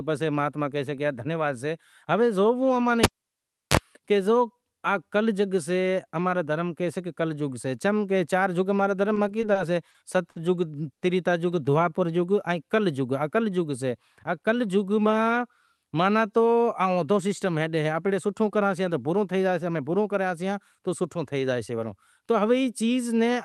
گوٹھ میں بھی لگاواں سیں انے ٹنڈو الہیار میں بھی امارا زائیشیں مٹ مائیٹ۔ ہندوکاری سئے، جیوو کوئی ٹنڈوالہیار میں مناوے کوئی میرپور میں، جاں جاں مندر ٹھاول سئے پسے جیکو جیوو حال سئے او تہوار مناوی پسے بابا رے نام رو جیکو بھی سئے پرساد وگیرا ویراوے بدہے بھائیاں ناں مندر میں ہاکلے پسے پرساد وگیرا ویراوے پسے جیکو بھی سئہ ساڑی توال بوال رو رواج جیکو بھی سئہ ای دھرم رو پرچار وگیرا کریو زائسے، بھگت آویشے جیکو بھی ساستر گیان ہنبھڑایسے پسے جیکو بھی سئہ دھرم رو راماپیر رو میڑو سئہ تو راماپیر ری آرتی کری سئہ، گنیس رو میڑو سئہ تو گنیس